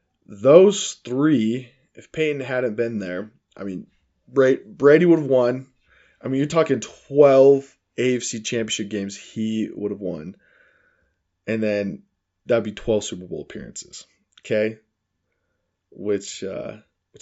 those three, if Peyton hadn't been there, I mean, Brady would have won I mean, you're talking 12 AFC championship games he would have won. And then that'd be 12 Super Bowl appearances. Okay? Which uh which